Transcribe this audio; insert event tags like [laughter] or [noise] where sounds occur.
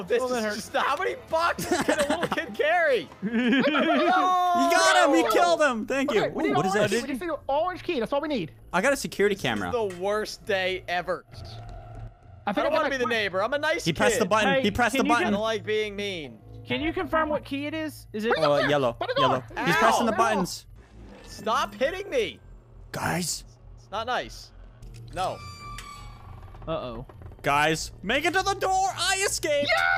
this oh, is just, how many boxes can a little kid carry? [laughs] you got him. You killed him. Thank okay, you. what is that? We need an orange key. That's all we need. I got a security this camera. the worst day ever. I, I don't want to be the neighbor. I'm a nice he kid. He pressed the button. Hey, he pressed the button. I don't like being mean. Can you confirm what key it is? Is it uh, yellow? yellow. Ow, He's pressing the ow. buttons. Stop hitting me, guys. It's not nice. No. Uh oh. Guys, make it to the door. I escaped. Yeah,